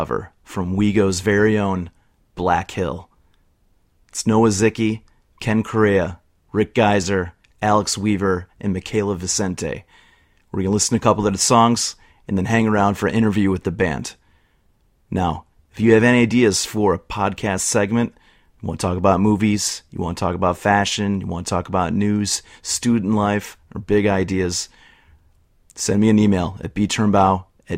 cover from We Go's very own Black Hill. It's Noah Zicki, Ken Correa, Rick Geyser, Alex Weaver, and Michaela Vicente. We're going to listen to a couple of the songs and then hang around for an interview with the band. Now, if you have any ideas for a podcast segment, you want to talk about movies, you want to talk about fashion, you want to talk about news, student life, or big ideas, send me an email at bturnbaugh at